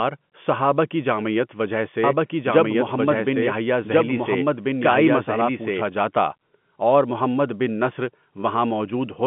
صحابہ کی جامعیت وجہ سے جب محمد بن یحییٰ ذہلی سے کائی مسئلہ پوچھا جاتا اور محمد بن نصر وہاں موجود